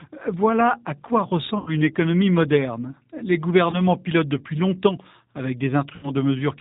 Voilà à quoi ressemble une économie moderne. Les gouvernements pilotent depuis longtemps avec des instruments de mesure qui